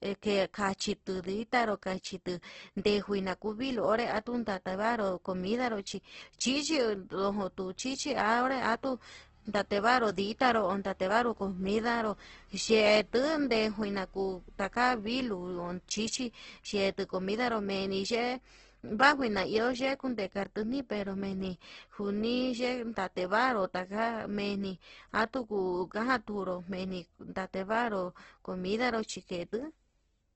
he kachitu tuditaru kachituu ndejuina kuu viluu onré tun tatevaru comidaro chí chichi ndujutu chichi há ndojo tuu chichi ya'a onre atuu ndatevaru nditaru uu ndatevaru comida nrú che'etu, tenjuina kuu taka viluu lon chichi xhetu comindaró neni ye'e vanguina iho nderkani pero meni niye tativaru nagan meni atunju najan turu meni natevaru comidanro chaketu.